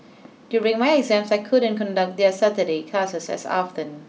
during my exams I couldn't conduct their Saturday classes as often